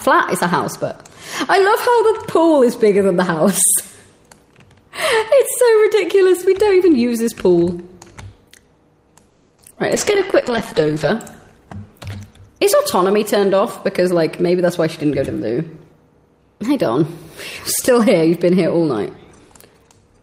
Flat is a house, but I love how the pool is bigger than the house. it's so ridiculous. We don't even use this pool. Right, let's get a quick leftover. Is autonomy turned off? Because, like, maybe that's why she didn't go to the loo. Hey, Don. You're still here. You've been here all night.